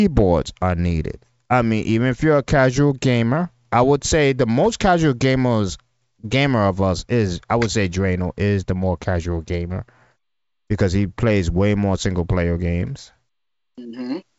keyboards are needed. I mean, even if you're a casual gamer, I would say the most casual gamers gamer of us is I would say Drano is the more casual gamer because he plays way more single player games. Mm-hmm.